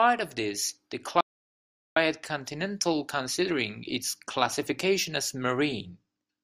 of this, the climate quite continental considering its classification as marine.